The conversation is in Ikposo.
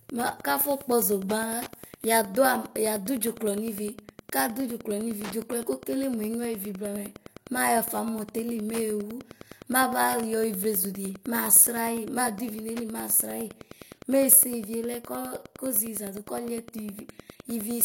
Mʋ akafɔ kpɔ zogba la yadʋ dzʋklɔ nivi kadu dzʋklɔ nevi dzʋklɔɛ kokele mʋ enyʋa ivi blamɛ mɛ axafa nʋ mɔteli mewʋ maba yɔ ivlezʋ di mɛ asrayɩ madʋ ivi nayili masrayi mɛse ivilɛ koziza dʋ kɔliɛtʋ ivi ivisi